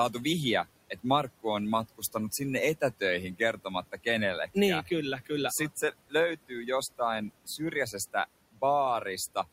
saatu vihja, että Markku on matkustanut sinne etätöihin kertomatta kenellekään. Niin, kyllä, kyllä. Sitten se löytyy jostain syrjäisestä baarista,